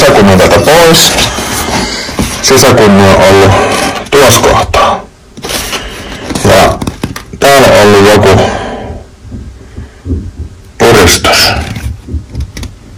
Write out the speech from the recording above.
sisäkumin tätä pois. Sisäkummi on ollut tuossa kohtaa. Ja täällä on ollut joku puristus.